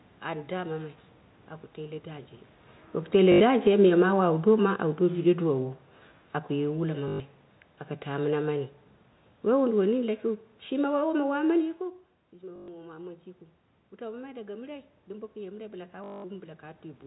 an daa mamai aka tele dangje, bo ka tele dangje me miya mawu awu do biɗe duwawo aku ye wula mamai aka ta mina mani woi wunduwoi nini lakiu shima woi woma wama mani yikiu, shijima wona wama monji yikiu, wutau mamai daga mirai, dɨm boku ye mira bila ka wom aku tumai